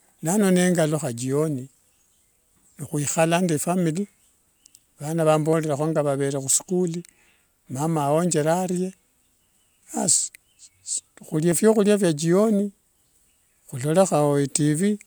Nano nengalukha jioni, nihwekhala nde ifamily vana vamborerekho nga vehale husukuli, mama awothere arie asi. khulia fwahulia fya jioni khulolekho itiv